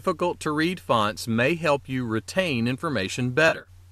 difficult to read fonts may help you retain information better.